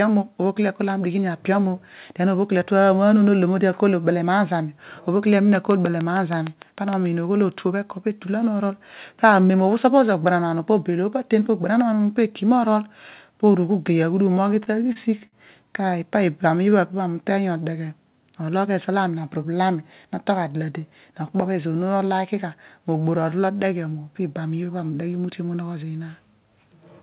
suppose oghar annan pa amem bho maten po ekima or o, po oru ugai aghu dum oghi ta ghisigh ipa ibam obho aani uteeny odeghe ologh tezo aami naburublol ami neliki mo deghe ta amem olo ezoor urol dalade mogbor orol odeghion obho pi iban ibha bho aami udeghe umutiom bho. Unogho zina.